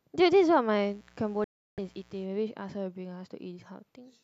dude this is what my Cambodia is eating maybe we should ask her to bring us to eat this kind of thing